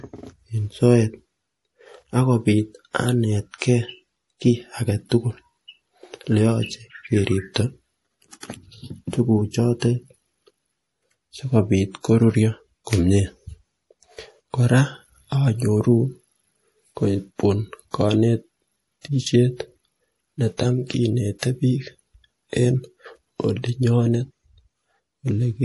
en soet akobit anetkee kii agetugul ele yoche keribto tuguchotet sikopit korurio komie kora anyoru koetwon konetishet netam kinete biik en olinyonet